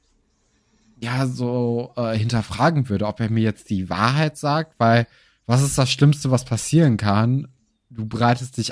ja so äh, hinterfragen würde, ob er mir jetzt die Wahrheit sagt, weil was ist das Schlimmste, was passieren kann? Du bereitest dich